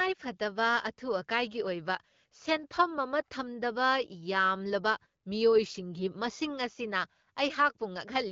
ꯇꯪꯉꯥꯏꯐꯗꯕ ꯑꯊꯨ ꯑꯀꯥꯏꯒꯤ ꯑꯣꯏꯕ ꯁꯦꯟꯐꯝ ꯑꯃ ꯊꯝꯗꯕ ꯌꯥꯝꯂꯕ ꯃꯤꯑꯣꯏꯁꯤꯡꯒꯤ ꯃꯁꯤꯡ ꯑꯁꯤꯅ ꯑꯩꯍꯥꯛꯄꯨ ꯉꯛꯍꯜꯂꯤ꯫